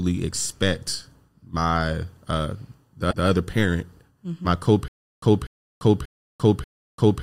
expect my uh, the other parent, mm-hmm. my co-parent,